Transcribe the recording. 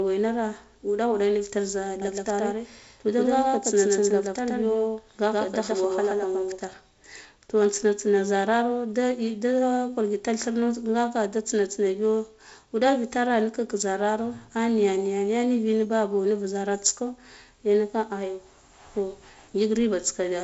inara wuɗa wuɗa nivtare za lava tare toh da nga intsine tsina biyo ngaka da khub wahala ka hvak tar to latsina tsino zarro nda nde kwuga tharna nga ka da tsina tsina biyo wuɗa vitera nikau zarraro ah niya niya niya nivin babo niv zarata ko yanaka ayo toh yik ribats ka